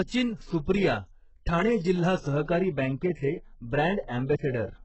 सचिन, सुप्रिया ठाणे जिल्हा सहकारी बॅंकेचे ब्रॅंड ऍम्बेसेडर